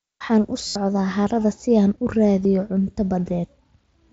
Waxaan u socdaa harada si aan u raadiyo cunto badeed.